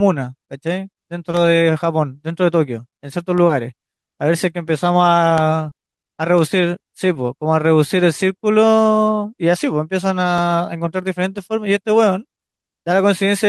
comunas, ¿cachai? Dentro de Japón, dentro de Tokio, en ciertos lugares. A ver si es que empezamos a, a reducir, sí, po, como a reducir el círculo, y así, pues empiezan a, a encontrar diferentes formas. Y este weón da la coincidencia